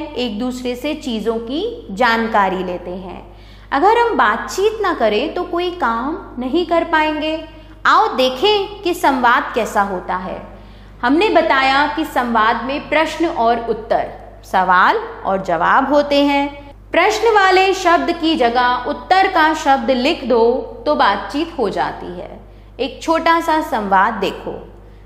एक दूसरे से चीज़ों की जानकारी लेते हैं अगर हम बातचीत ना करें तो कोई काम नहीं कर पाएंगे आओ देखें कि संवाद कैसा होता है हमने बताया कि संवाद में प्रश्न और उत्तर सवाल और जवाब होते हैं प्रश्न वाले शब्द की जगह उत्तर का शब्द लिख दो तो बातचीत हो जाती है एक छोटा सा संवाद देखो